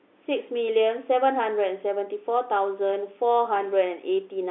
six million seven hundred and seventy four thousand four hundred and eighty